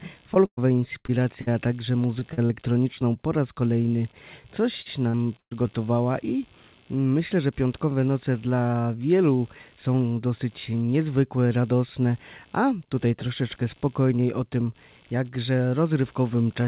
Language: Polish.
folkowe inspiracje, a także muzykę elektroniczną po raz kolejny coś nam przygotowała i Myślę, że piątkowe noce dla wielu są dosyć niezwykłe, radosne, a tutaj troszeczkę spokojniej o tym, jakże rozrywkowym